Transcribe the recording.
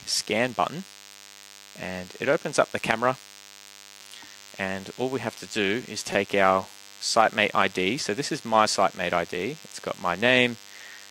scan button and it opens up the camera. And all we have to do is take our Sitemate ID. So this is my Sitemate ID. It's got my name,